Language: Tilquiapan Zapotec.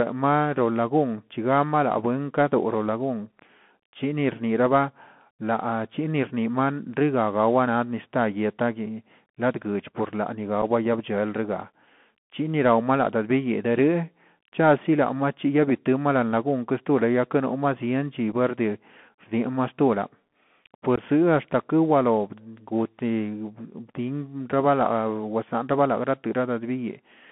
marro lagun chigan merabuenka lora la gon, chini rniraba laa xchininirma' lagawane ni staye latguich por lani labuyabchogolrega' chini lawamadirabiyee chasimariyakeꞌ temerán lagun stone kayunka tiempchi bardi rdien mastola, pues si axta kiwa ob goti gdin ranrabala wasan labara tedara bdiye,